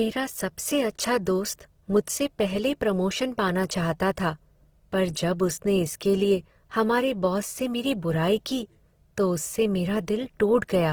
मेरा सबसे अच्छा दोस्त मुझसे पहले प्रमोशन पाना चाहता था पर जब उसने इसके लिए हमारे बॉस से मेरी बुराई की तो उससे मेरा दिल टूट गया।